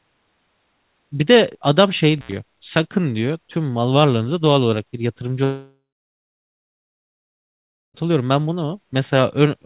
Bir de adam şey diyor. Sakın diyor tüm mal varlığınızı doğal olarak bir yatırımcı katılıyorum. Ben bunu mesela ör-